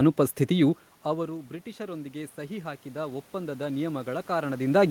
ಅನುಪಸ್ಥಿತಿಯು ಅವರು ಬ್ರಿಟಿಷರೊಂದಿಗೆ ಸಹಿ ಹಾಕಿದ್ದ ಒಪ್ಪಂದದ ನಿಯಮಗಳ ಕಾರಣದಿಂದಾಗಿತ್ತು.